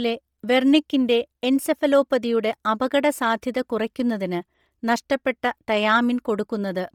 വെർണിക്കിന്റെ എൻസെഫലോപ്പതിയുടെ അപകടസാധ്യത കുറയ്ക്കുന്നതിന് നഷ്ടപ്പെട്ട തയാമിൻ കൊടുക്കുന്നത്